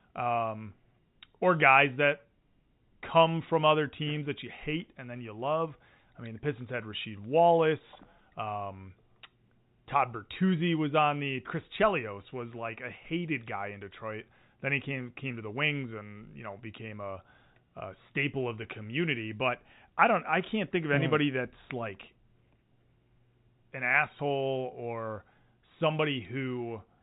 Um, or guys that come from other teams that you hate and then you love. I mean, the Pistons had Rasheed Wallace. Um, Todd Bertuzzi was on the Chris Chelios was like a hated guy in Detroit. Then he came came to the Wings and you know became a, a staple of the community. But I don't, I can't think of anybody mm. that's like an asshole or somebody who